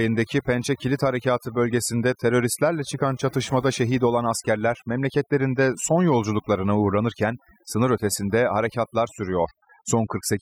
kuzeyindeki Pençe Kilit Harekatı bölgesinde teröristlerle çıkan çatışmada şehit olan askerler memleketlerinde son yolculuklarına uğranırken sınır ötesinde harekatlar sürüyor. Son 48